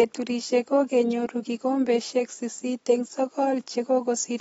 keturishe ko kenyoru kikombeshe sisit eng sokol che kokosirto